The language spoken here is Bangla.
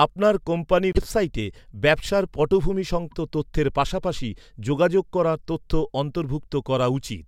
আপনার কোম্পানির ওয়েবসাইটে ব্যবসার পটভূমি সংক্রান্ত তথ্যের পাশাপাশি যোগাযোগ করার তথ্য অন্তর্ভুক্ত করা উচিত।